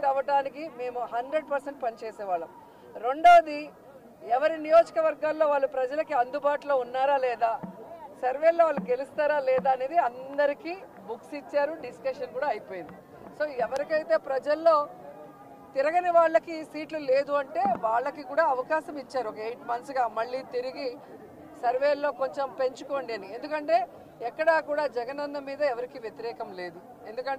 అవ్వడానికి మేము hundred percent పనిచేసేవాళ్ళం రెండవది ఎవరి నియోజకవర్గాల్లో వాళ్ళు ప్రజలకి అందుబాటులో ఉన్నారా లేదా సర్వేల్లో వాళ్ళు గెలుస్తారా లేదా అనేది అందరికీ బుక్స్ ఇచ్చారు డిస్కషన్ కూడా అయిపోయింది సో ఎవరికైతే ప్రజల్లో తిరగని వాళ్ళకి సీట్లు లేదు అంటే వాళ్ళకి కూడా అవకాశం ఇచ్చారు ఒక ఎయిట్ మంత్స్గా మళ్ళీ తిరిగి సర్వేల్లో కొంచెం పెంచుకోండి అని ఎందుకంటే ఎక్కడా కూడా జగనన్న మీద ఎవరికి వ్యతిరేకం లేదు ఎందుకంటే